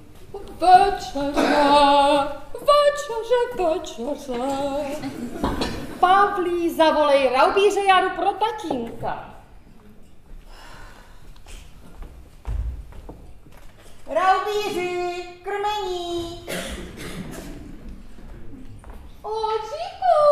Večeře, večeře, večeře. Pavlí, zavolej raubíře jdu pro tatínka. Raubíři, krmení. Očíku,